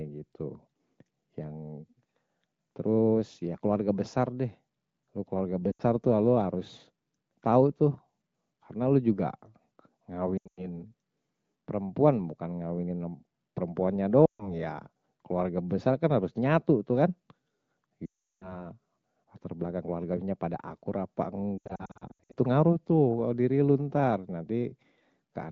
kayak gitu yang terus ya keluarga besar deh lu keluarga besar tuh harus tahu tuh karena lu juga ngawinin perempuan bukan ngawinin perempuannya doang ya keluarga besar kan harus nyatu tuh kan, atur belakang keluarganya pada akur apa enggak itu ngaruh tuh kalau diri lu ntar nanti